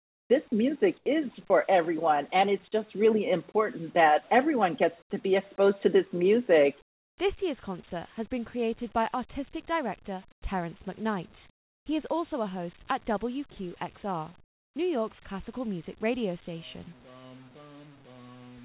This music is for everyone, and it's just really important that everyone gets to be exposed to this music. This year's concert has been created by artistic director Terence McKnight. He is also a host at WQXR, New York's classical music radio station.